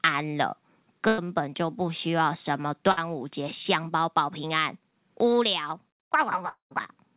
安了，根本就不需要什么端午节香包保平安。无聊！呱呱呱呱。